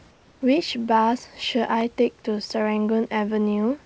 Which Bus should I Take to Serangoon Avenue